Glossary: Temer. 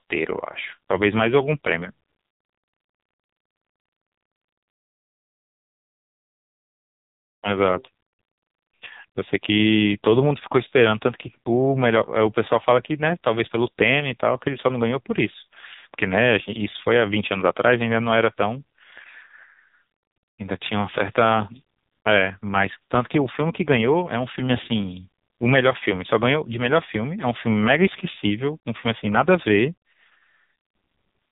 roteiro, eu acho. Talvez mais algum prêmio. exato Eu sei que todo mundo ficou esperando, tanto que o melhor, eh, o pessoal fala que, né, talvez pelo Temer e tal, que ele só não ganhou por isso. Porque, né, a gen- isso foi há 20 anos atrás, ainda não era tão, ainda tinha uma certa, é, mas tanto que o filme que ganhou é um filme assim, o melhor filme, só ganhou de melhor filme, é um filme mega esquecível, um filme assim nada a ver.